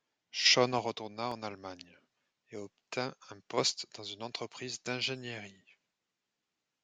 Schön retourna en Allemagne, et obtint un poste dans une entreprise d’ingénierie.